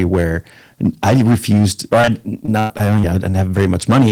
where I refused, or I not, I don't I didn't have very much money,